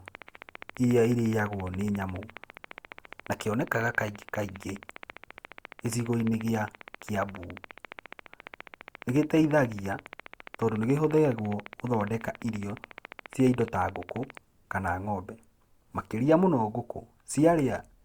iria irĩagwo nĩ nyamũ na kĩonekaga kaingĩ kaingĩ gicigo-inĩ gĩa Kiambu. Nĩ gĩteithagia tondũ nĩ kĩhũthĩragũo gũthondeka irio cia nyamũ ta ngũkũ kana ng'ombe, makĩria mũno ngũkũ ciarĩa